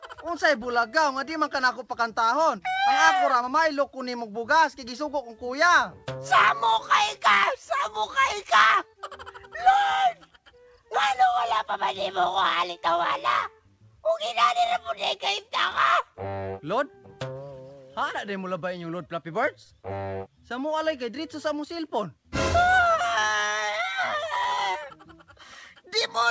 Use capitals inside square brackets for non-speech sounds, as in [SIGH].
Kung sa'yo bulagaw, nga di man ka na ako pakantahon. Ang ako ra, mamailo ko ni mong bugas, kigisugo kong kuya. Samo kay ka, samo kay ka! Lord! Ngano wala pa ba di mo ko halitawala? Kung inanirap mo na ikaimta ka! Lord, Ha? Na Di mo labayin yung Lord Fluffy Birds? Sa mo alay kay dritso sa mo cellphone. [LAUGHS] Demonyo